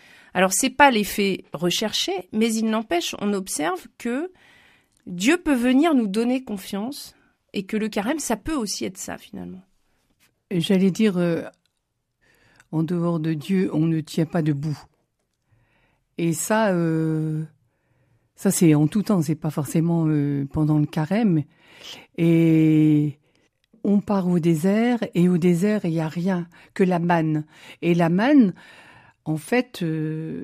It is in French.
Alors, ce n'est pas l'effet recherché, mais il n'empêche, on observe que Dieu peut venir nous donner confiance et que le carême, ça peut aussi être ça, finalement. J'allais dire, euh, en dehors de Dieu, on ne tient pas debout. Et ça, euh, ça c'est en tout temps, c'est pas forcément euh, pendant le carême. Et on part au désert, et au désert, il n'y a rien que la manne. Et la manne, en fait, euh,